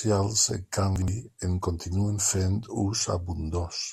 policials, en canvi, en continuen fent ús abundós.